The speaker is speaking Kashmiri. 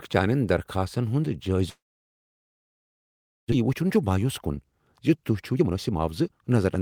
چانین درخاستن ہنٛد جٲیزٕ یہ وٕچھن چھ مایوس کن ز تہۍ چھو یِہ منٲسب معاوضہٕ نظر